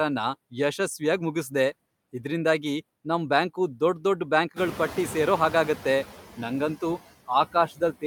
ಯಶಸ್ವಿಯಾಗ್ ಮುಗಿಸ್ದೆ, ಇದ್ರಿಂದಾಗಿ ನಮ್ ಬ್ಯಾಂಕು ದೊಡ್ದೊಡ್ ಬ್ಯಾಂಕ್ಗಳ್ ಪಟ್ಟಿ ಸೇರೋ ಹಾಗಾಗತ್ತೆ.. ನಂಗಂತೂ ಆಕಾಶ್ದಲ್